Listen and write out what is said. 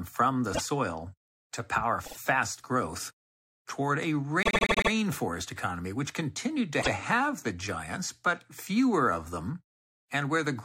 from the soil to power fast growth toward a rainforest economy, which continued to have the giants, but fewer of them, and where the